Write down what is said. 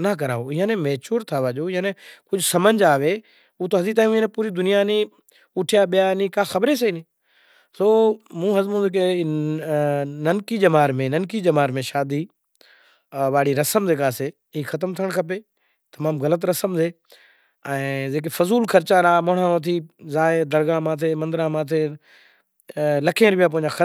سنت